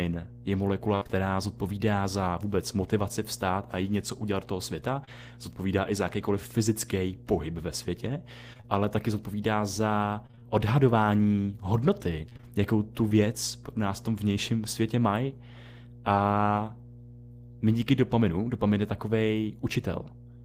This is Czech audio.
je molekula, která zodpovídá za vůbec motivaci vstát a jít něco udělat toho světa, zodpovídá i za jakýkoliv fyzický pohyb ve světě, ale taky zodpovídá za odhadování hodnoty, jakou tu věc nás v tom vnějším světě mají. A my díky dopaminu, dopamin je takový učitel,